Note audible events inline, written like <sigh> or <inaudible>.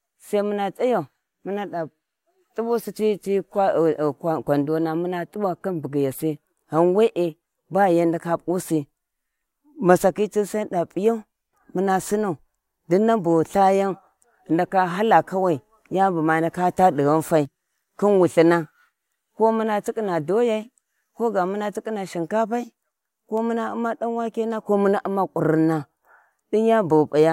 Sai muna t`ayau muna t`ubusi ti <hesitation> kondona muna t`ibasi ti bugyiyasi gha wee ba yan ndaka p`usi masaki cin sai mun da p`yau, muna sinau dai nab u ghi lhagan ghi ndaka hala kawai yam bu ma ndaka taa dighantai khin wulhina ko muna tiƙƙana doyai, ko muna tiƙƙina shinkapai, ko muna um dan wakena, ko muna uma ƙuruina, din yani bughu p`ayau